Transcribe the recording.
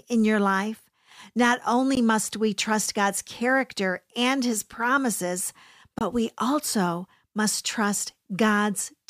in your life? Not only must we trust God's character and his promises, but we also must trust God's